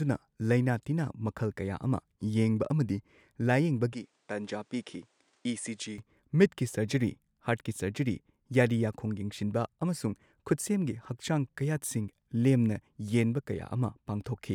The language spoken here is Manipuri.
ꯑꯗꯨꯅ ꯂꯥꯢꯅꯥ ꯇꯤꯟꯅꯥ ꯃꯈꯜ ꯀꯌꯥ ꯑꯃ ꯌꯦꯡꯕ ꯑꯃꯗꯤ ꯂꯥꯢꯌꯦꯡꯕꯒꯤ ꯇꯟꯖꯥ ꯄꯤꯈꯤ꯫ ꯏ ꯁꯤꯖꯤ, ꯃꯤꯠꯀꯤ ꯁꯔꯖꯔꯤ, ꯍꯥꯔꯠꯀꯤ ꯁꯔꯖꯔꯤ, ꯌꯥꯔꯤ ꯌꯥꯈꯣꯡ ꯌꯦꯡꯁꯤꯟꯕ ꯑꯃꯁꯨꯡ ꯈꯨꯠꯁꯦꯝꯒꯤ ꯍꯛꯆꯥꯡ ꯀꯌꯥꯠꯁꯤꯡ ꯂꯦꯝꯅ ꯌꯦꯟꯕ ꯀꯌꯥ ꯑꯃ ꯄꯥꯡꯊꯣꯛꯈꯤ꯫